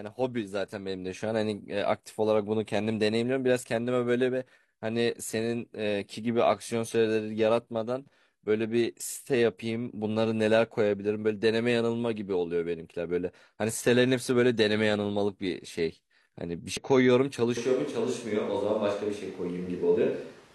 hobi zaten benim de şu an hani e, aktif olarak bunu kendim deneyimliyorum biraz kendime böyle bir hani senin e, ki gibi aksiyon süreleri yaratmadan böyle bir site yapayım bunları neler koyabilirim böyle deneme yanılma gibi oluyor benimkiler böyle hani sitelerin hepsi böyle deneme yanılmalık bir şey hani bir şey koyuyorum çalışıyor mu çalışmıyor o zaman başka bir şey koyayım gibi oluyor